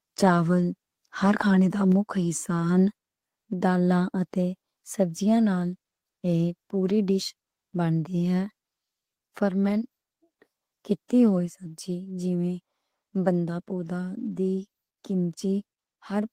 چاول ہر کھانے دا مک حصہ ہن، دالاں اتے سبزیاں نال ایہ پوری ڈِش بن دی اے۔ فرمنٹ کیتی ہوٸی سبزی، جیویں بندا، پودا دی، کِمچی ہر